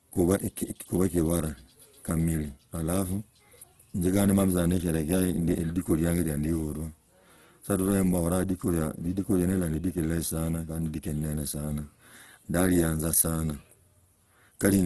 kuba ekikora kanaili halafu nzigane tza buza nisherehekea lidiku lianje lia ndiibulwa sa lwa lemboola lidiku liene lia ne lidiku itahi sana kandi lidiki linana sana ndalyanza sana kali